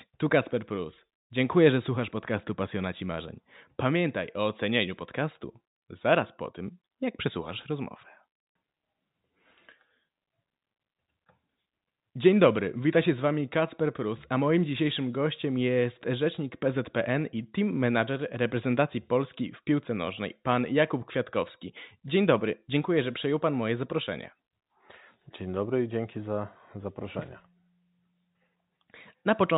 tu Kacper Prus. Dziękuję, że słuchasz podcastu Pasjonaci Marzeń. Pamiętaj o ocenieniu podcastu zaraz po tym, jak przesłuchasz rozmowę. Dzień dobry, wita się z Wami Kacper Prus, a moim dzisiejszym gościem jest rzecznik PZPN i team manager reprezentacji Polski w piłce nożnej, pan Jakub Kwiatkowski. Dzień dobry, dziękuję, że przejął Pan moje zaproszenie. Dzień dobry i dzięki za zaproszenie. Na